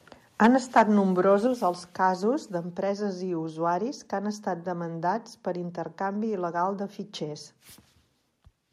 Han estat nombrosos els casos d'empreses i usuaris que han estat demandats per intercanvi il·legal de fitxers.